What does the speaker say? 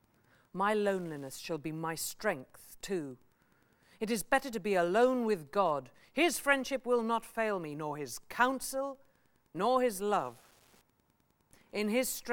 my loneliness shall be my strength too. It is better to be alone with God. His friendship will not fail me, nor his counsel, nor his love. In his